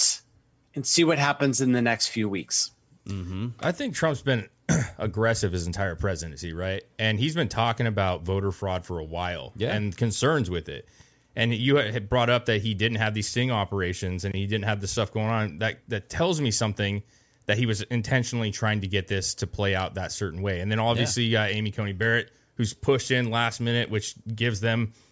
and see what happens in the next few weeks mm-hmm. i think trump's been aggressive his entire presidency, right? And he's been talking about voter fraud for a while yeah. and concerns with it. And you had brought up that he didn't have these sting operations and he didn't have the stuff going on. That that tells me something that he was intentionally trying to get this to play out that certain way. And then obviously yeah. you got Amy Coney Barrett, who's pushed in last minute, which gives them